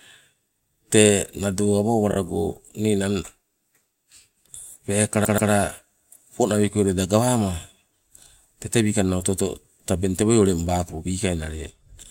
Tee nado awa owala go ninang peekala popo nawikue loidi gawama tete wikanna oto oto tabeng tewoi uleng bako wikai nale